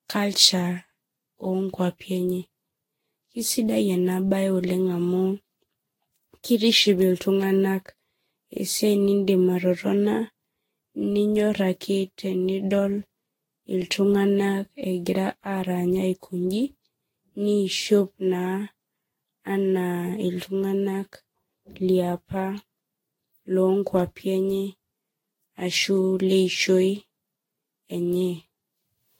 onkwapi enye kesida ena bae amu kitiship ltunganak esiai nindim atotona ninyor ake enidol ltunganak otini aikonji nishop na ana ltunganak leapa lonkwapi enye ashu leishoi enye.